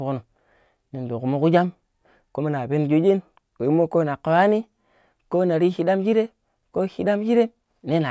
pono nindi kumu kujam kuma na keno shojen wemmo naka yuani, konar yi shidam shirai ko shidan shirai ne na